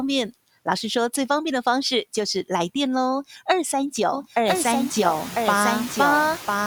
便。老师说最方便的方式就是来电喽，二三九二三九八八，